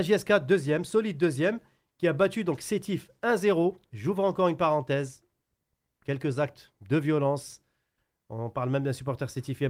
JSK, deuxième, solide deuxième, qui a battu donc Sétif 1-0. J'ouvre encore une parenthèse. Quelques actes de violence on parle même d'un supporter certifié